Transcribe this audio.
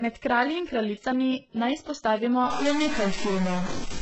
Med Kralji in kraljicami naj izpostavimo le nekaj filmov.